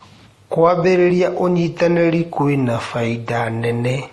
Kũambĩrĩrĩa ũnyĩtanĩrĩ kwĩna baĩda nene